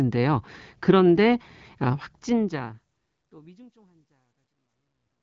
트였는데요. 그런데 어, 확진자, 또 위중증 환자가 지금 많이 나오고